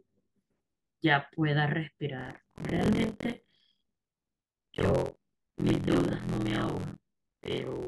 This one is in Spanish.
ya pueda respirar. Realmente yo, mis deudas no me ahogan, pero